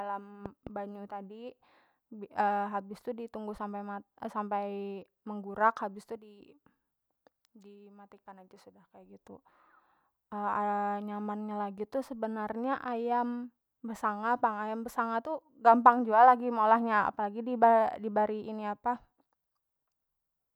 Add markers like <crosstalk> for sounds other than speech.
dalam banyu tadi habis tu ditunggu sampai <hesitation> sampai menggurak habis tu di- dimatikan aja sudah kaya gitu <hesitation> nyamannya lagi tu sebenarnya ayam besanga pang, ayam besanga tu gampang jua lagi meolahnya apalagi <hesitation> dibari ini apa